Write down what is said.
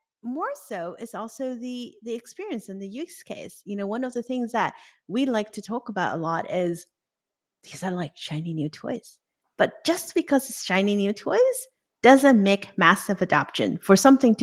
more so is also the the experience and the use case. You know, one of the things that we like to talk about a lot is these are like shiny new toys. But just because it's shiny new toys doesn't make massive adoption. For something to be